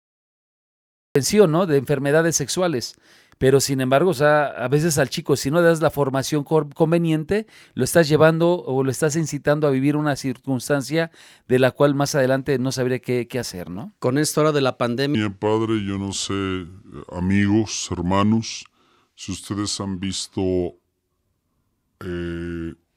prevención, ¿no? De enfermedades sexuales. Pero sin embargo, a veces al chico, si no le das la formación conveniente, lo estás llevando o lo estás incitando a vivir una circunstancia de la cual más adelante no sabría qué, hacer, ¿no? Con esto hora de la pandemia, padre, yo no sé, amigos, hermanos, si ustedes han visto eh,